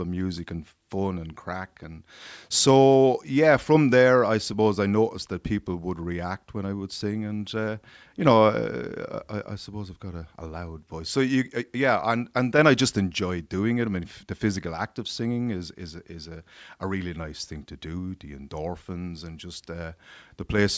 of music and fun and crack, and so yeah, from there, I suppose I noticed that people would react when I would sing, and uh, you know. Uh, I, I, suppose I've got a, a loud voice. So you, uh, yeah, and and then I just enjoy doing it. I mean, f- the physical act of singing is is is a, a really nice thing to do. The endorphins and just uh, the places